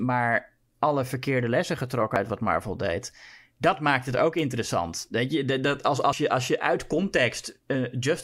maar alle verkeerde lessen getrokken uit wat Marvel deed. Dat maakt het ook interessant. Dat je, dat, als, als, je, als je uit context eh, Justice